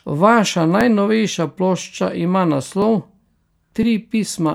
Vaša najnovejša plošča ima naslov Tri pisma